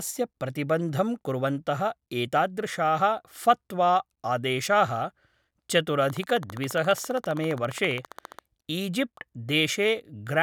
प्रतिबन्धं कुर्वन्तः एतादृशाः फ़त्वा आदेशाः चतुरधिकद्विसहस्रतमे वर्षे ईजिप्ट् देशे